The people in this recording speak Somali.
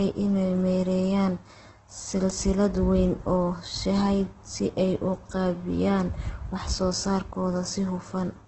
inay maareeyaan silsilad weyn oo sahayda si ay u qaybiyaan wax soo saarkooda si hufan.